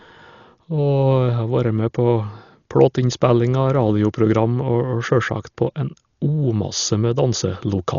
Og jeg har vorre med på plateinnspellinger, radioprogram, og og sjølsagt på en umasse med danselokaler